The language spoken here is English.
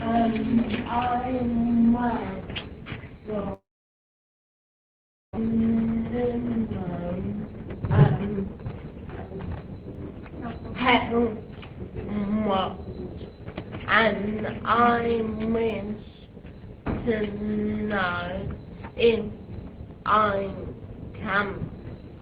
Um, i um, and I mean to know if I can